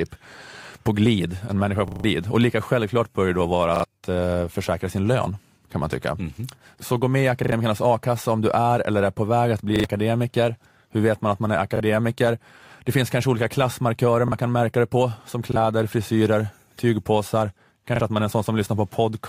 På glid, en människa på glid. Och lika självklart bör det då vara att eh, försäkra sin lön kan man tycka. Mm. Så gå med i akademikernas a-kassa om du är eller är på väg att bli akademiker. Hur vet man att man är akademiker? Det finns kanske olika klassmarkörer man kan märka det på, som kläder, frisyrer, tygpåsar, kanske att man är en sån som lyssnar på